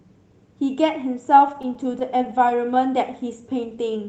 he get himself into the environment that he's painting